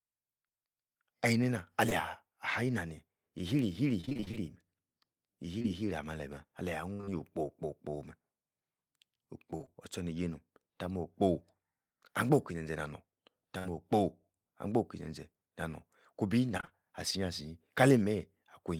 eineina alia-ah-ahi nah-ni e-hiri-hiri-hrir-hiri-meh e-hiri-hiri ah00meh ali-meh alia nuhn no-kpo-kpo-kpo meh okpo or-tchorneijei no'm tah-meh okpo ankpo ki-zen-zen nah-norn, tah-meh okpo ankpii kizen-zen nanorn kubi-nah-asi-nyi-asi-nyi kali-imeiyi akwuinyi